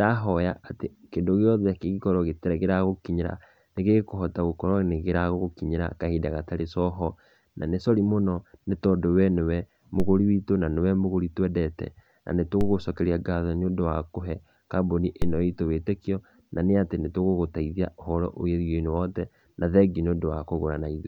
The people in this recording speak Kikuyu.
ndĩrahoya atĩ kĩndu gĩothe kĩngĩkorwo gĩtarĩ kĩragũkinyĩra nĩgĩkũhota gũkorwo nĩkĩragũkinyĩra kahinda gatarĩ coho, na nĩ cori mũno nĩ tondũ we nĩwe mũgũri witũ na nĩwe mũgũri twendete. Na nĩtũgũgũcokeria ngatho nĩ ũndũ wa kũhe kambuni ĩno itũ wĩtĩkio na nĩ atĩ nĩ tũgũgũteithia ũhoro wegĩe ũndũ wothe, na thengio nĩ ũndũ wa kũgũra na ithuĩ.